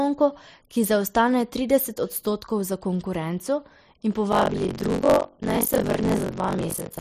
ki zaostane trideset odstotkov za konkurenco, in povabili drugo, naj se vrne za dva meseca.